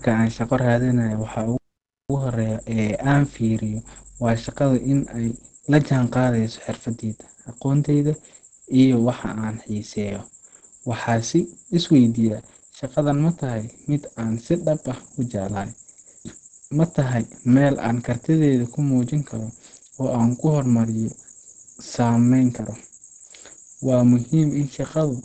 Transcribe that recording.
aan shaqo raadinayo, waxa ugu horreeya ee aan fiiriyo waa in shaqadu ay la jaanqaadayso xirfadayda, aqoontayda iyo waxa aan xiiseeyo. Waxaan is waydiiyaa, Shaqadan ma tahay mid aan si dhab ah u jeclahay? Ma tahay meel aan kartidayda ku muujin karo oo aan horumar ka samayn karo? Waa muhiim in shaqadu